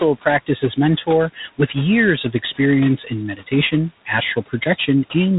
practices mentor with years of experience in meditation, astral projection, and